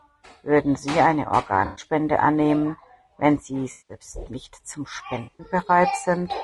Würden Sie eine Organspende annehmen, wenn Sie selbst nicht zum Spenden bereit sind?